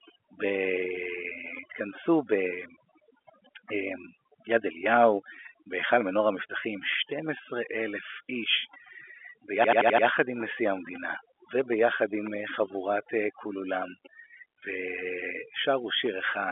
ב... התכנסו אה, ב... יד אליהו, בהיכל מנור המבטחים, 12,000 איש, ביחד עם נשיא המדינה, וביחד עם אה, חבורת כולולם, ושרו שיר אחד